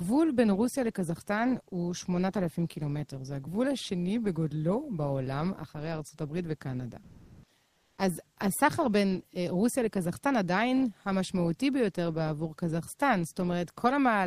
הגבול בין רוסיה לקזחסטן הוא 8,000 קילומטר. זה הגבול השני בגודלו בעולם, אחרי ארה״ב וקנדה. אז הסחר בין אה, רוסיה לקזחסטן עדיין המשמעותי ביותר בעבור קזחסטן. זאת אומרת, כל